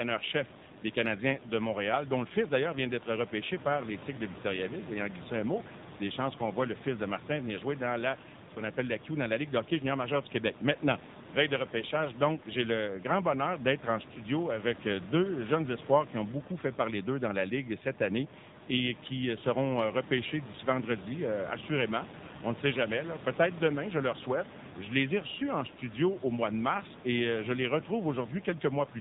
l'entraîneur-chef des Canadiens de Montréal, dont le fils d'ailleurs vient d'être repêché par les de Victoriaville. Je vais en glisser un mot. C'est des chances qu'on voit le fils de Martin venir jouer dans la, ce qu'on appelle la Q, dans la Ligue de hockey junior majeur du Québec. Maintenant, veille de repêchage, donc j'ai le grand bonheur d'être en studio avec euh, deux jeunes espoirs qui ont beaucoup fait parler d'eux dans la Ligue cette année et qui euh, seront euh, repêchés d'ici vendredi, assurément. On ne sait jamais. Peut-être demain, je leur souhaite. Je les ai reçus en studio au mois de mars et je les retrouve aujourd'hui quelques mois plus